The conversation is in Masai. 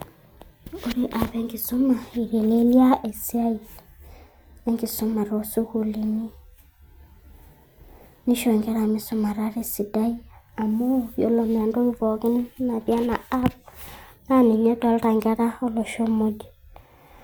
Ore apps ,eitelelia esiai enkisuma to sukuuluni. Nisho nkera misumata tesidai, amu yiolo entoki pookin natii ena app ,na ninye edoolta nkera olosho moj.